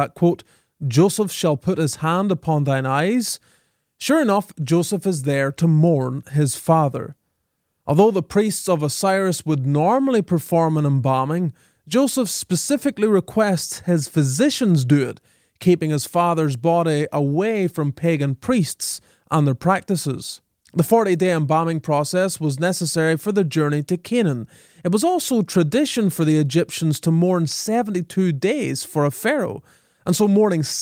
that, quote, Joseph shall put his hand upon thine eyes. Sure enough, Joseph is there to mourn his father. Although the priests of Osiris would normally perform an embalming, Joseph specifically requests his physicians do it, keeping his father's body away from pagan priests and their practices. The 40 day embalming process was necessary for the journey to Canaan. It was also tradition for the Egyptians to mourn 72 days for a pharaoh, and so mourning